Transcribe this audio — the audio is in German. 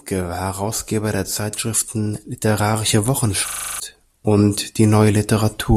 war Herausgeber der Zeitschriften „Literarische Wochenschrift“ und „Die Neue Literatur“.